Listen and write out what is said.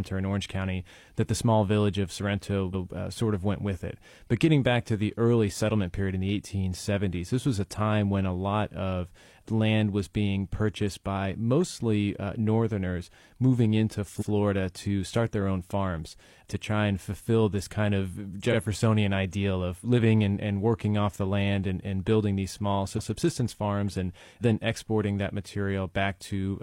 and Orange County, that the small village of Sorrento uh, sort of went with it. But getting back to the early settlement period in the 1870s, this was a time when a lot of land was being purchased by mostly uh, northerners moving into Florida to start their own farms to try and fulfill this kind of Jeffersonian ideal of living and, and working off the land and, and building these small subsistence farms and then exporting that material material back to